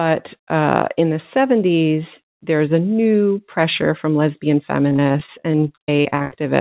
but uh, in the 70s, there's a new pressure from lesbian feminists and gay activists